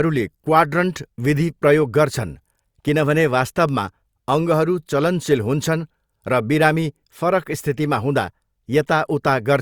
quadrant विधि प्रयोग गर्छन् किनभने, वास्तवमा, अङ्गहरू चलनशील हुन्छन् र बिरामी फरक स्थितिमा हुँदा यताउता